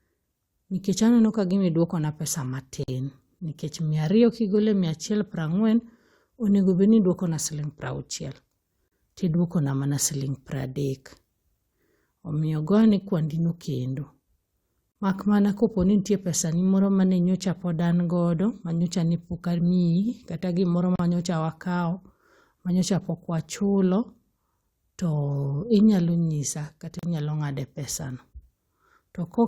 nikech aneno kagima iduokona pesa matin. Nkech miario kigole miachiel prang'wen onego bedni iduokona siling' prauchiel, tidwokona mana siling' pradek. Omio goane kwandino kendo, makmana koponi nitiere pesani moro mane nyocha pod angodo, manyochane pokamii, kata gimoro manyocha wakao manyocha pokwachulo to oh inyalo nyisa katinyalo ng'ade pesano. To kok